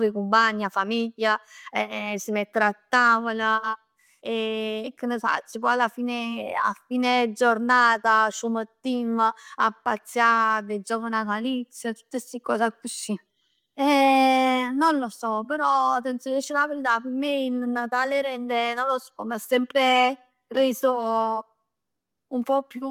Cu 'e cumpagn, 'a famiglia, 'e si mettere a tavola. E che ne sacc, poi alla fine, a fine giornata c' mettimm a pazzia cu 'e giochi natalizi. Tutt sti cos accussì. E non lo so, però, t'aggia dicere 'a verità, per me il Natale rende, non lo so, mi ha sempre reso, un pò più